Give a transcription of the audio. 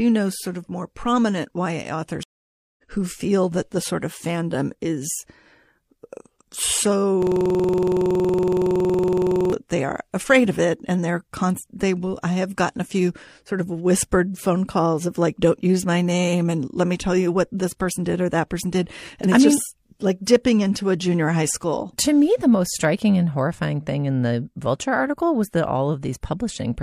do know sort of more prominent YA authors who feel that the sort of fandom is so that they are afraid of it and they're const- they will I have gotten a few sort of whispered phone calls of like don't use my name and let me tell you what this person did or that person did and it's I just mean, like dipping into a junior high school. To me the most striking and horrifying thing in the Vulture article was that all of these publishing